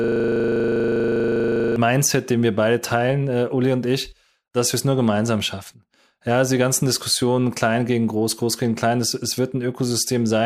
Mindset, den wir beide teilen, äh, Uli und ich, dass wir es nur gemeinsam schaffen. Ja, also die ganzen Diskussionen, klein gegen groß, groß gegen klein, es, es wird ein Ökosystem sein